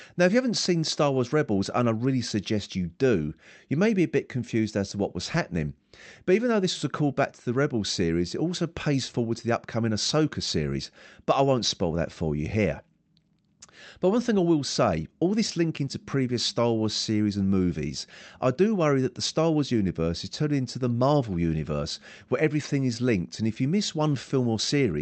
Now, if you haven't seen Star Wars Rebels, and I really suggest you do, you may be a bit confused as to what was happening. But even though this was a callback to the Rebels series, it also pays forward to the upcoming Ahsoka series, but I won't spoil that for you here. But one thing I will say, all this linking to previous Star Wars series and movies, I do worry that the Star Wars universe is turning into the Marvel universe, where everything is linked, and if you miss one film or series,